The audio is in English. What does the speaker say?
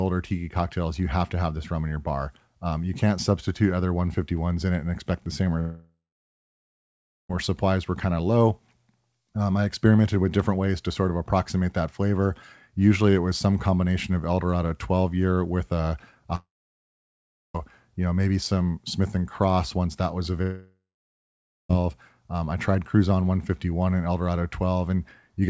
older tiki cocktails, you have to have this rum in your bar. Um, you can't substitute other 151s in it and expect the same where supplies were kind of low, um, I experimented with different ways to sort of approximate that flavor. Usually, it was some combination of Eldorado 12 year with a uh, a you know maybe some Smith and Cross once that was 12. Um, I tried Cruzan 151 and Eldorado 12, and you